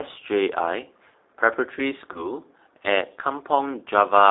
S J I Preparatory School Kampong Java